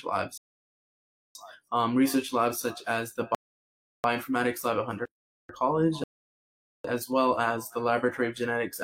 labs, um, research labs such as the Bioinformatics Lab at Hunter College, as well as the Laboratory of Genetics